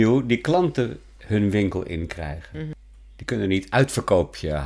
die klanten hun winkel inkrijgen. Mm-hmm. Die kunnen niet uitverkoopje